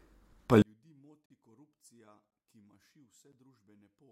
Pa ljudi moti korupcija, ki maši vse družbene